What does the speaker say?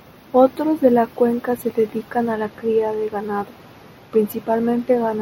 Otros de la cuenca se dedican a la cría de ganado, principalmente ganado